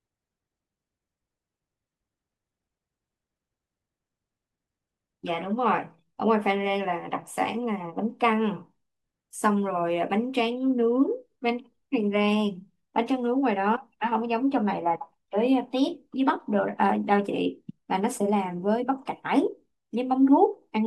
dạ đúng rồi ở ngoài Phan Rang là đặc sản là bánh căn xong rồi à, bánh tráng nướng bánh tráng rang bánh tráng nướng ngoài đó nó không có giống trong này là tới à, tép với bắp đồ à, đâu chị là nó sẽ làm với bắp cải với mắm ruốc ăn